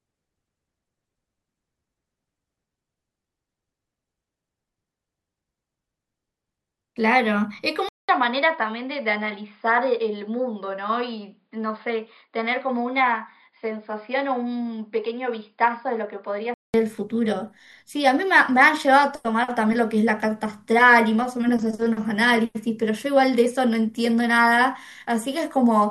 Claro, es como otra manera también de, de analizar e- el mundo, ¿no? Y, no sé, tener como una sensación o un pequeño vistazo de lo que podría ser el futuro. Sí, a mí me, ha- me han llevado a tomar también lo que es la carta astral y más o menos hacer unos análisis, pero yo igual de eso no entiendo nada, así que es como